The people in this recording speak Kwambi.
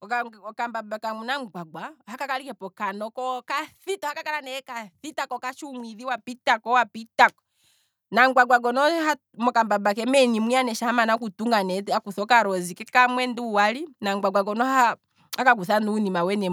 okambamba kanamungwangwa ohaka kala ike pokano pwathita, ohaka kala ne kathita ko okatsha uumwidhi wapitako wapitako, namungwangwa ngono oha, moka mbamba ke meni mwiya shaa mana okutunga ne akutha okalozi ke kamwe nenge uwali, namungwangwa ngono ohaka kutha ne uunima we mbu